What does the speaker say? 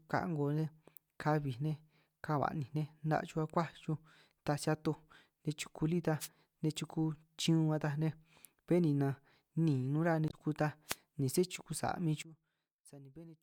ka' 'ngo, nej ka' bij, nej ka' ba'ninj nej, 'na' xuj akuaj xuj taj si atoj nej chuku lí ta nej chuku chiun ataj nej, bé ninanj níin nun ruhua nej chuku ta ni sé chuku sa' min xuj sani bé nej